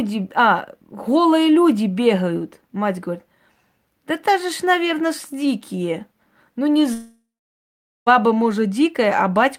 люди, а, голые люди бегают. Мать говорит, да та же ж, наверное, ж дикие. Ну, не Баба, может, дикая, а батько